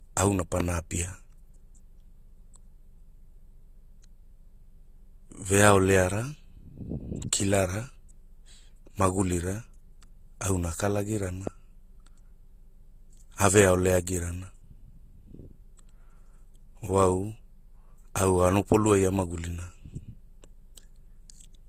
auna pana apia, veaoleara, kilara, magulira, auna a kalagirana, a ve aoleaagirana, wau, au ano polu ai a magulina,